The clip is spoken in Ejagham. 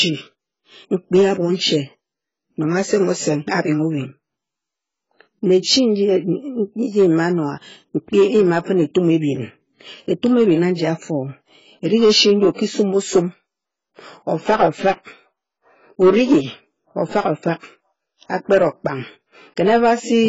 nkpia abhonche nong asengha oseng abhinga obhing. Nne echi nji nyima enoe, nkpi nyima fine etum ebhin. Etum ebhin aji afo erig esi nji o ki sum o sum, o fak o fak, orighi, ofak ofak khin ebha si